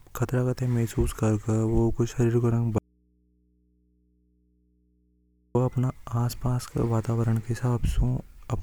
खतरा को महसूस करके वो ऊके शरीर को रंग